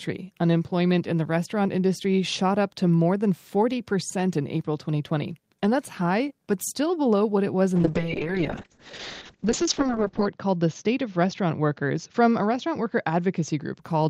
country. Unemployment in the restaurant industry shot up to more than 40% in April 2020. And that's high, but still below what it was in the Bay Area. This is from a report called The State of Restaurant Workers from a restaurant worker advocacy group called